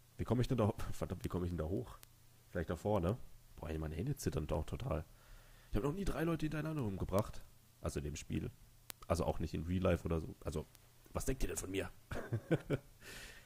Wie komme ich denn da Verdammt, wie komme ich denn da hoch? Vielleicht da vorne? Boah, meine Hände zittern doch total. Ich habe noch nie drei Leute hintereinander umgebracht. Also in dem Spiel. Also auch nicht in Real Life oder so. Also, was denkt ihr denn von mir?